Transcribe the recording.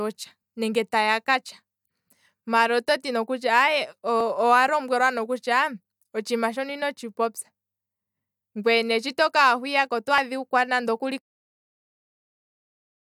otsha nenge ta yaka, owa lombwelwa nande okuli kutya otshiima shoka inotshi popya, maala shito kaha nande ohwiya oto adhako aantu yena nande eembele